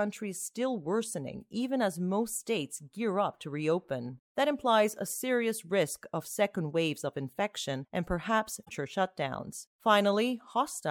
country is still worsening, even as most states gear up to reopen. That implies a serious risk of second waves of infection and perhaps future shutdowns. Finally, hostile